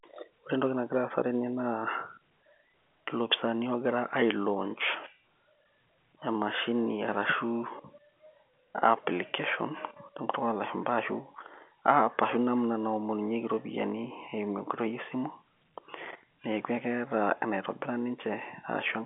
ore entoki nagira aasa tene naa ilopisani ogira ae launch emashini arashu application tenkutuk olashumpa ashu app, ashu namna[cs naomonunyieki iropiyiani eimu enkoitoi esimu neeku ekeeta enaitobira ninche ashu